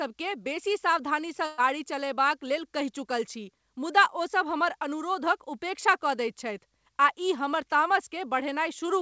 सबकेँ बेसी सावधानीसँ गाड़ी चलयबाक लेल कहि चुकल छी मुदा ओसब हमर अनुरोधक उपेक्षा कऽ दैत छथि, आ ई हमर तामसकेँ बढ़ेनाइ शुरु